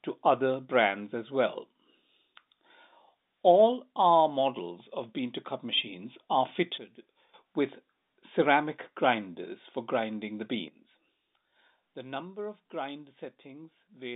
to other brands as well. All our models of bean to cup machines are fitted with ceramic grinders for grinding the beans. The number of grind settings vary